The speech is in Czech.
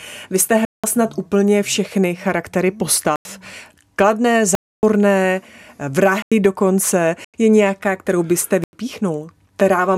Vy jste hrál snad úplně všechny charaktery postav, kladné, záporné, vrahy dokonce. Je nějaká, kterou byste vypíchnul, která vám